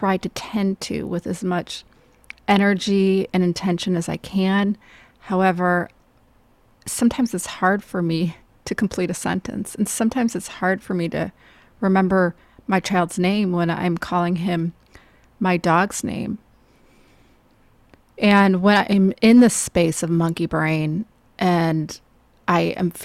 try to tend to with as much energy and intention as I can. However, sometimes it's hard for me to complete a sentence, and sometimes it's hard for me to remember my child's name when I'm calling him my dog's name. And when I'm in the space of monkey brain and I am